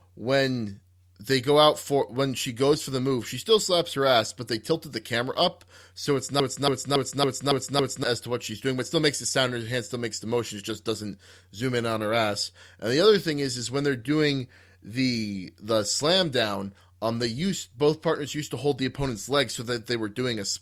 when they go out for when she goes for the move, she still slaps her ass, but they tilted the camera up so it's not as to what she's doing, but still makes the sound in her hand, still makes the motion, it just doesn't zoom in on her ass. And the other thing is is when they're doing the the slam down, um they used both partners used to hold the opponent's leg so that they were doing a